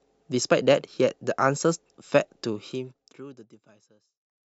despite that he had the answers fed to him through the devices